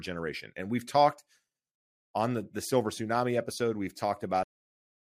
generation. And we've talked on the, the silver tsunami episode, we've talked about